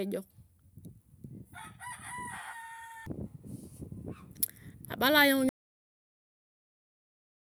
ejok. Abala ayong